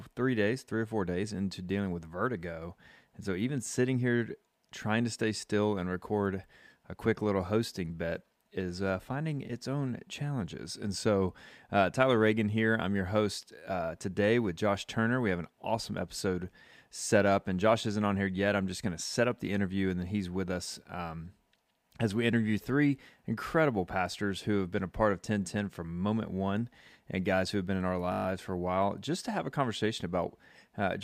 three days, three or four days into dealing with vertigo. And so even sitting here trying to stay still and record a quick little hosting bet is uh, finding its own challenges. And so, uh, Tyler Reagan here. I'm your host uh, today with Josh Turner. We have an awesome episode set up, and Josh isn't on here yet. I'm just going to set up the interview, and then he's with us. Um, as we interview three incredible pastors who have been a part of 1010 from moment one and guys who have been in our lives for a while, just to have a conversation about uh,